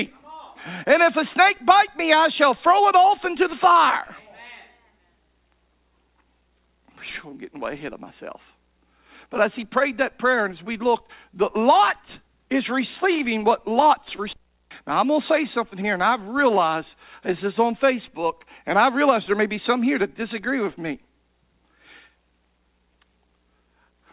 And if a snake bite me, I shall throw it off into the fire. I'm getting way ahead of myself. But as he prayed that prayer and as we looked, the Lot is receiving what Lot's receiving. Now, I'm going to say something here, and I've realized this is on Facebook, and I've realized there may be some here that disagree with me.